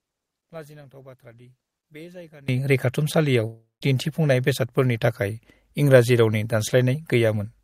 लाजिनांथाव बाथ्रा दि बे जायगानि रैखाथुमसालियाव दिन्थिफुंनाय बेसादफोरनि थाखाय इंराजि रावनि दानस्लायनाय गैयामोन।